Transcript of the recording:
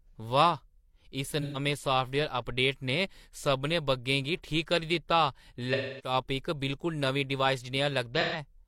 वाह्, इस नमें साफ्टवेयर अपडेट ने सभनें बग्गें गी ठीक करी दित्ता। लैपटाप इक बिलकुल नमीं डिवाइस जनेहा लगदा ऐ!